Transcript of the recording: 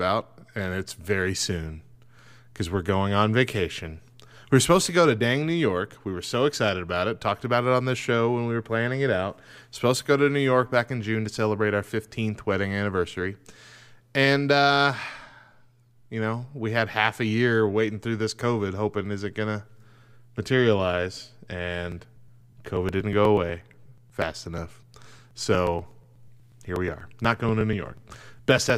about and it's very soon because we're going on vacation. We were supposed to go to dang New York. We were so excited about it. Talked about it on this show when we were planning it out. Supposed to go to New York back in June to celebrate our 15th wedding anniversary. And, uh, you know, we had half a year waiting through this COVID, hoping, is it going to materialize? And COVID didn't go away fast enough. So here we are, not going to New York best